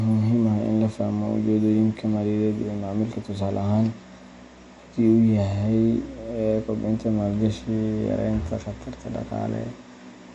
muhiim ah in la fahmo ujeeddooyinka maaliyadeed ee macaamilka tusaale ahaan, haddii uu yahay kobcinta maalgashi, yaraynta khataraha dhaqaale,